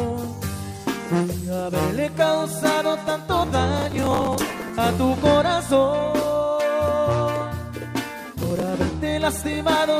haberle causado tanto daño a tu corazón por haberte lastimado